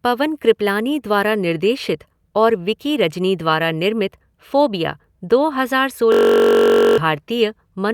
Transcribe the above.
पवन कृपलानी द्वारा निर्देशित और विकी रजनी द्वारा निर्मित फ़ोबिया दो हज़ार सोलह भारतीय